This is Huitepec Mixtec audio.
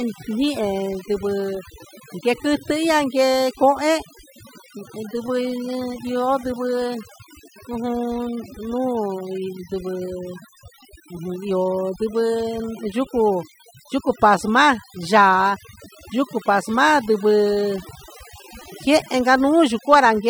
ie sivɨ gueti ndie coo ee andivɨ io ndivɨ nuun nidvɨ ujun iyo ndivɨ iyo yucu yucu pasma yaa yucu pasma ndivɨ giehen nda nuun yucu ran